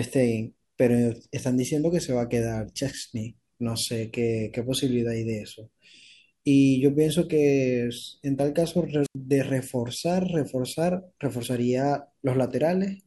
Stegen, pero están diciendo que se va a quedar Chesney. No sé qué, qué posibilidad hay de eso. Y yo pienso que es- en tal caso re- de reforzar, reforzar, reforzaría los laterales